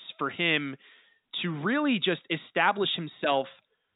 for him to really just establish himself